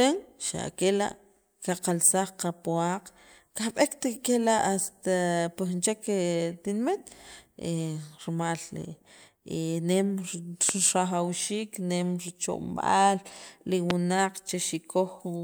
xa' kela' kakalsaj kapuwaq kajb'eekt kela' hasta pi jun chek tinimet rimal nem ri rijawxiik nem richomb'aal li wunaq che xikikoj ju